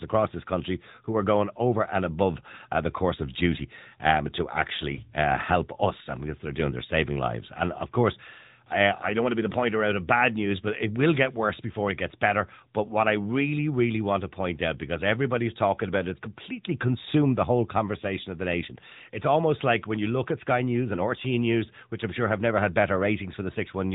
across this country who are going over and above uh, the course of duty um, to actually uh, help us. And because they're doing, they're saving lives. And of course, uh, I don't want to be the pointer out of bad news, but it will get worse before it gets better. But what I really, really want to point out, because everybody's talking about it, it's completely consumed the whole conversation of the nation. It's almost like when you look at Sky News and RT News, which I'm sure have never had better ratings for the 6 1